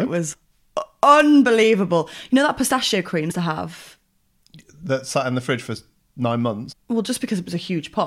It was unbelievable. You know that pistachio cream to have? That sat in the fridge for nine months? Well, just because it was a huge pot.